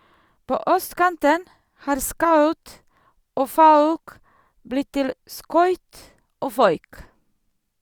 På østkanten har "skaut" og "fauk" blitt til "skøyt" og "føyk".